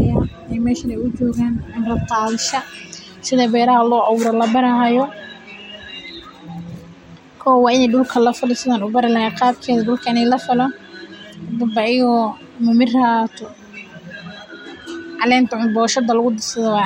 jidhku u helo dhammaan nafaqooyinka muhiimka ah ee uu u baahan yahay si uu si wanaagsan u shaqeeyo, u koro, una yeesho tamar. Nafaqada wanaagsan waxay ka koobnaan kartaa cuntooyin kala duwan oo